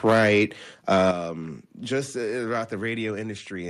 right, um, just uh, about the radio industry